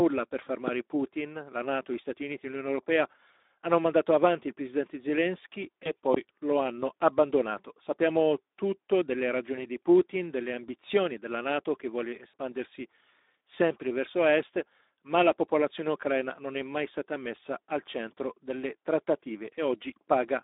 nulla per fermare Putin, la Nato, gli Stati Uniti e l'Unione Europea hanno mandato avanti il presidente Zelensky e poi lo hanno abbandonato. Sappiamo tutto delle ragioni di Putin, delle ambizioni della Nato che vuole espandersi sempre verso est, ma la popolazione ucraina non è mai stata messa al centro delle trattative e oggi paga